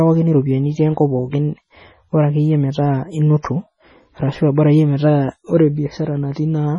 ekirewakini iropiani itii enkop pookin ore akeyie metaa inoto arashu bora akeyie metaa ore biashara natii naa